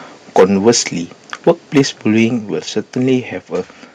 conversely workplace bullying will certainly have A